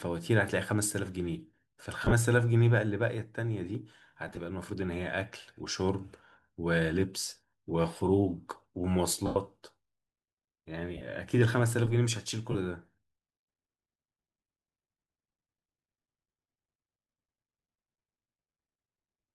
والفواتير هتلاقي 5000 جنيه فال 5000 جنيه بقى اللي باقية التانية دي هتبقى المفروض ان هي اكل وشرب ولبس وخروج ومواصلات يعني اكيد ال 5000 جنيه مش هتشيل كل ده